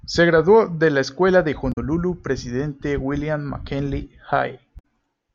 Se graduó de la Escuela de Honolulu Presidente William McKinley High.